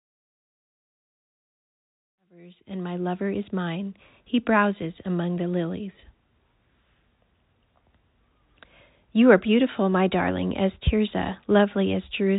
and to gather lilies. I am my lover's, and my lover is mine. He browses among the lilies. You are beautiful, my darling, as Tirzah, lovely as